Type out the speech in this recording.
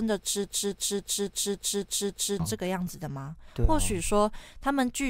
的知这个样子的吗？或许说他们剧